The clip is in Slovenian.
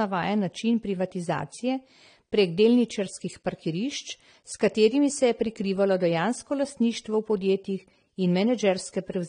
navaja način privatizacije prek delničarskih parkirišč, s katerimi se je prikrivalo dejansko lastništvo v podjetjih, in menedžerske